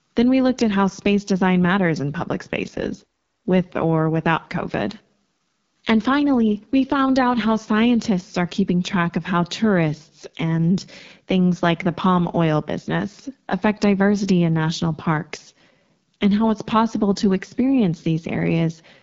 Then we looked at how space design matters in public spaces, with or without COVID. And finally, we found out how scientists are keeping track of how tourists and things like the palm oil business affect diversity in national parks, and how it's possible to experience these areas